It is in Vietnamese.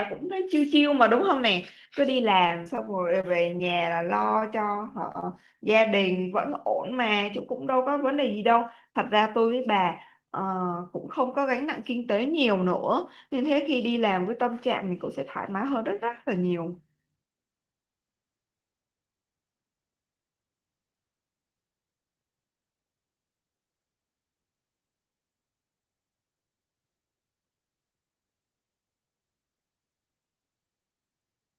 cũng thấy chiêu chiêu mà đúng không nè cứ đi làm xong rồi về nhà là lo cho họ gia đình vẫn ổn mà chứ cũng đâu có vấn đề gì đâu thật ra tôi với bà ờ, cũng không có gánh nặng kinh tế nhiều nữa nên thế khi đi làm với tâm trạng mình cũng sẽ thoải mái hơn rất rất là nhiều